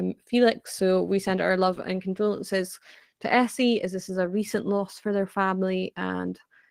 Felix. So we send our love and condolences to Essie, as this is a recent loss for their family, and